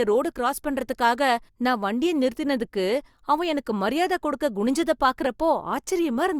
road cross பண்ணுறதுக்காக நான் வண்டியை நிறுத்தினதுக்கு அவன் எனக்கு மரியாதை கொடுக்க குனிஞ்சதை பார்க்கறப்போ ஆச்சரியமா